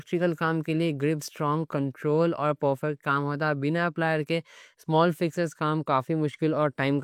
الیکٹریکل کام کے لیے گرپ سٹرونگ، کنٹرول اور پرفیکٹ کام ہوتا بِنا پلائر کے سمال فکس کام کافی مشکل اور ٹائم